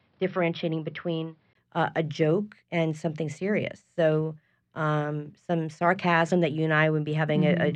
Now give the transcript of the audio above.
differentiating between uh, a joke and something serious. So um, some sarcasm that you and I would be having mm-hmm. a, a,